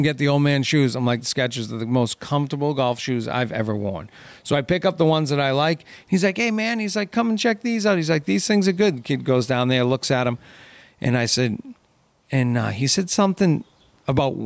get the old man shoes. I'm like, Skechers are the most comfortable golf shoes I've ever worn. So I pick up the ones that I like. He's like, hey man, he's like, come and check these out. He's like, these things are good. The kid goes down there, looks at them, and I said, and uh, he said something about